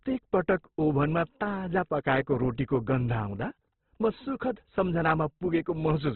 प्रत्येक पटक ओभनमा ताजा पकाएको रोटीको गन्ध आउँदा म सुखद सम्झनामा पुगेको महसुस